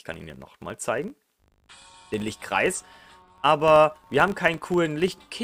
kann ihn ja nochmal zeigen. Den Lichtkreis aber wir haben keinen coolen